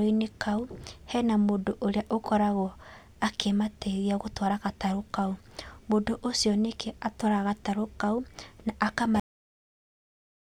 kau. Hena mũndũ ũrĩa ũkoragwo akĩmateithia gũtwara gatarũ kau, mũndũ ũcio ningĩ atwaraga gatarũ kau, akamathiũrũrũkia